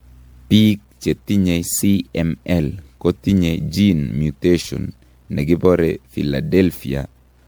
Biik chetinye CML kotinye gene mutation nekibore philadelphia